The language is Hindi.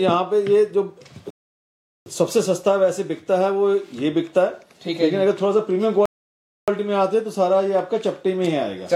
यहाँ पे ये जो सबसे सस्ता वैसे बिकता है वो ये बिकता है ठीक है लेकिन अगर थोड़ा सा प्रीमियम क्वालिटी में आते हैं तो सारा ये आपका चपटे में ही आएगा